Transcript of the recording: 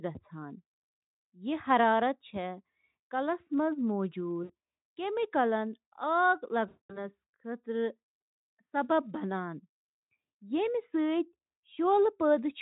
تہٕ ٹائر تہٕ